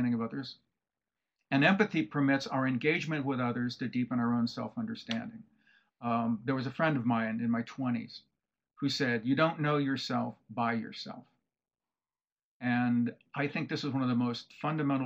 of others. And empathy permits our engagement with others to deepen our own self understanding. Um, there was a friend of mine in my 20s who said, You don't know yourself by yourself. And I think this is one of the most fundamental